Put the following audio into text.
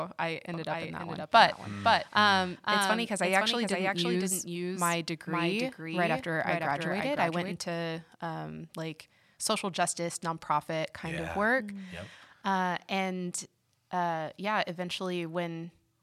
I ended up in that one. But hmm. um, it's funny because I actually didn't use my degree right after I graduated. I went into um, like social justice nonprofit kind of work. Yep. Uh, and uh, yeah, eventually when